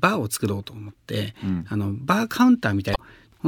バーを作ろうと思って、うん、あのバーカウンターみた